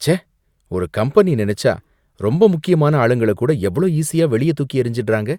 ச்சே! ஒரு கம்பெனி நினைச்சா ரொம்ப முக்கியமான ஆளுங்கள கூட எவ்ளோ ஈசியா வெளிய தூக்கி எறிஞ்சிடுறாங்க,